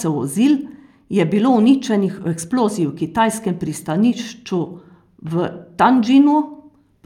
vozil, je bilo uničenih v eksploziji v kitajskem pristanišču v Tjandžinu,